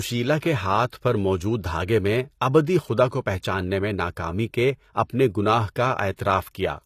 سشیلہ کے ہاتھ پر موجود دھاگے میں ابدی خدا کو پہچاننے میں ناکامی کے اپنے گناہ کا اعتراف کیا۔